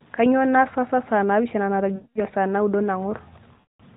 kainyoo naasa saa naapishana natigiroyie o saa naudo nang'or